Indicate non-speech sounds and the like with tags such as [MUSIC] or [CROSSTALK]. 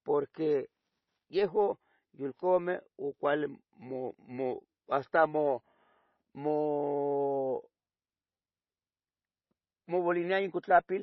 porque yehuan yolcameh cuale, hasta [HESITATION] mooliniya incuitlapil